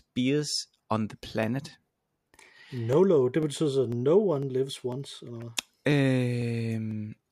beers on the planet. Nolo, det betyder så no one lives once,